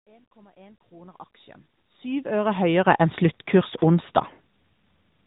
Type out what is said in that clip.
1,1 kroner aksjen, syv øre høyere enn sluttkurs onsdag.